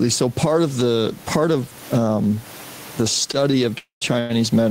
So part of the part of um, the study of Chinese